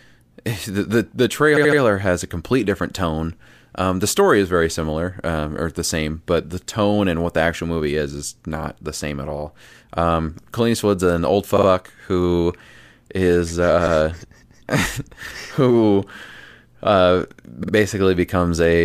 the, the, the trailer has a complete different tone. Um, the story is very similar um, or the same, but the tone and what the actual movie is is not the same at all. Um, Clint Eastwood's an old fuck who is uh, who uh, basically becomes a